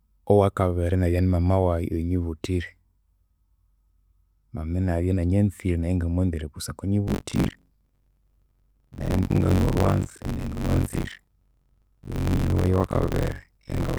Owakabiri inabya inimama wayi eyinyibuthire. Mama inabya inanyanzire nayi ingamwanzire kusangwa anyibuthire. Nayi ingamukangania olhwanzu indi ngamwanzire. Oyo yomunywani wayi owakabiri eyangawithe